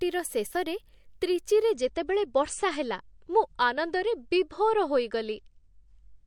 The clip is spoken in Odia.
ଶେଷରେ, ତ୍ରିଚିରେ, ଯେତେବେଳେ ବର୍ଷା ହେଲା ମୁଁ ଆନନ୍ଦରେ ବିଭୋର ହୋଇଗଲି।